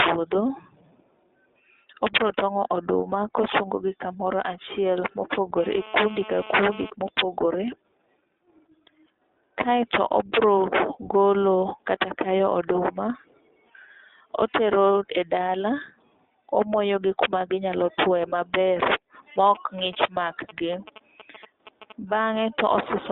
puodho, obiro tong'o oduma kochungogi kamoro achiel mopogore e kundi ka kundi mopogore. Kaeto obiro golo kata kayo oduma otero e dala omoyogi kuma ginyalo tuoe maber ma ok ng'ich makgi. Bang'e to osusogi